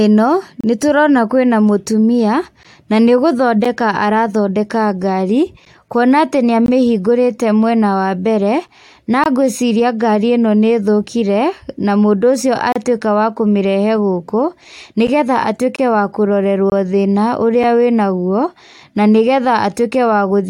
ĩno, nĩtũrona kwĩna mũtumia, na nigũthondeka arathondeka ngari, kuona atĩ nĩamĩhingũrĩte mwena wa mbere, na ngwicria ngari ĩno nĩithũkire, na mũndũ ũcio atuika wakũmĩrehe gũkũ, nĩgetha atuĩke wa kũrorerwo thĩna ũrĩa wĩ naguo, nanigetha atuĩke wa gũthiĩ